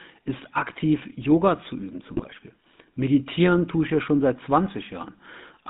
ist aktiv Yoga zu üben zum Beispiel. Meditieren tue ich ja schon seit 20 Jahren.